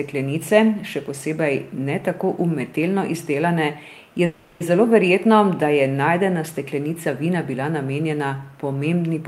steklenice, še posebej ne tako umetelno izdelane, je zelo verjetno, da je najdena steklenica vina bila namenjena pomembni